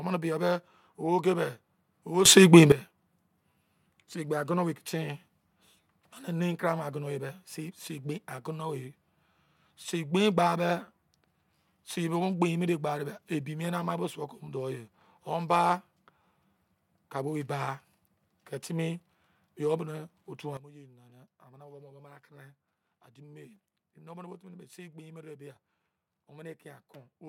mene bi yo be wo oge me o se gbi be sei gbe agunu wei ke ten ane nee kere mo agunu wei be sei sei gbe agunu wei ye sei gbi gba gbe sei bo me gbin bo gba be ebi ona ama do suo ko wo mo do ye on ba ka o ye ba ke timi yo bo ne tuwa mo ye nana ne omene wo mene ma keme a di me omene bo timi sei gbi mene ne bia omene kian kon